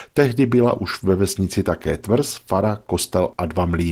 Tehdy byla už ve vesnici také tvrz, fara, kostel a dva mlýny.